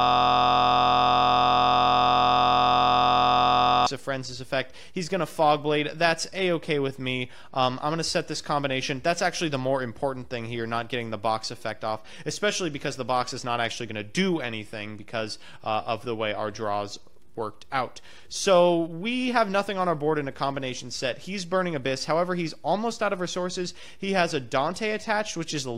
Um, of Friends' effect. He's going to Fog Blade. That's a-okay with me. Um, I'm going to set this combination. That's actually the more important thing here, not getting the box effect off, especially because the box is not actually going to do anything because uh, of the way our draws worked out. So we have nothing on our board in a combination set. He's burning Abyss. However, he's almost out of resources. He has a Dante attached, which is a